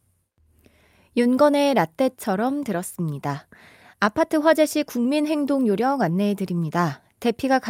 윤건의 라떼처럼 들었습니다. 아파트 화재 시 국민행동 요령 안내해 드립니다. 대피가